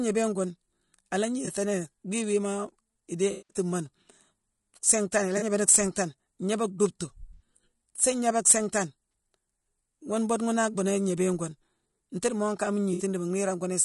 gnéébéne ghune, ala gniitatini ni bhii wiima idéé- ifaatime mooni, siinghtane, ila gnéébé siinghtane déck siintane, gnéébé dhuucktu, nsuu gnéébé siinghtane. Ghune buude ghune a bhuuni gnéébéne ghune, itiidii moo kane mu gniitini dii mu niirane gune